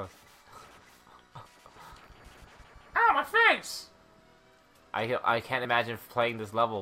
Ow, my face! I I can't imagine playing this level